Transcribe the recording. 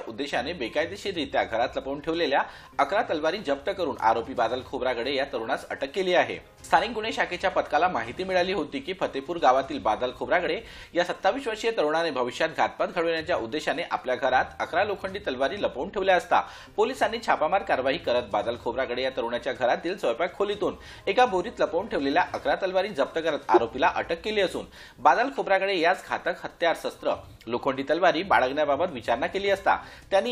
उद्देशाने बेकायदेशीररित्या घरात लपवून ठेवलेल्या अकरा तलवारी जप्त करून आरोपी बादल खोबरागडे या तरुणास अटक केली आहे स्थानिक गुन्हे शाखेच्या पथकाला माहिती मिळाली होती की फतेपूर गावातील बादल खोबरागडे या सत्तावीस वर्षीय तरुणाने भविष्यात घातपात घडवण्याच्या उद्देशाने आपल्या घरात अकरा लोखंडी तलवारी लपवून ठेवल्या असता पोलिसांनी छापामार कारवाई करत बादल खोबरागडे या तरुणाच्या घरातील स्वयंपाक खोलीतून एका बोरीत लपवून ठेवलेल्या अकरा तलवारी जप्त करत आरोपीला अटक केली असून बादल याच घातक हत्यार शस्त्र लोखंडी तलवारी बाळगण्याबाबत विचारणा केली असता त्यांनी